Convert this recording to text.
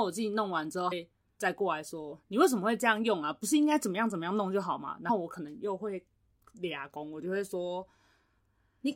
我自己弄完之后，会再过来说：“你为什么会这样用啊？不是应该怎么样怎么样弄就好吗？”然后我可能又会立牙功，我就会说。你